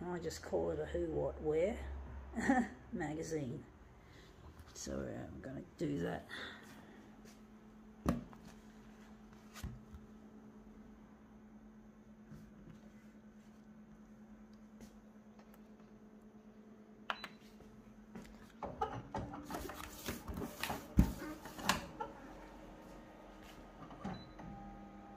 I just call it a Who, What, Where magazine. So I'm going to do that.